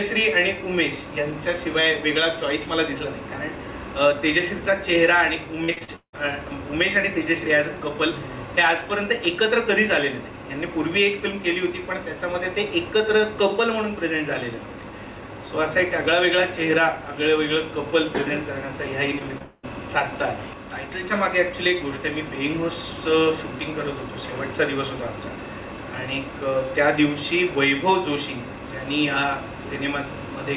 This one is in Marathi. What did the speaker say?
तेजश्री आणि उमेश यांच्याशिवाय वेगळा चॉईस मला दिसला नाही कारण तेजश्रीचा चेहरा आणि उमेश उमेश आणि तेजश्री ॲज अ कपल हे आजपर्यंत एकत्र कधीच आलेले नाही यांनी पूर्वी एक फिल्म केली होती पण त्याच्यामध्ये ते एकत्र कपल म्हणून प्रेझेंट झालेले नव्हते सो असा एक आगळा वेगळा चेहरा आगळं वेगळं कपल प्रेझेंट करण्याचा ह्याही निमित्ताने साधता आहे टायटलच्या मागे ॲक्च्युली एक गोष्ट आहे मी भेंग होसचं शूटिंग करत होतो शेवटचा दिवस होता आमचा आणि त्या दिवशी वैभव जोशी ज्यांनी ह्या सिनेमामध्ये